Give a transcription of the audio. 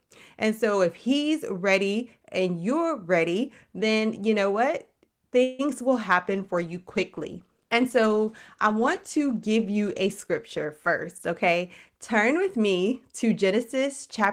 And so if he's ready and you're ready, then you know what? Things will happen for you quickly. And so I want to give you a scripture first, okay? Turn with me to Genesis chapter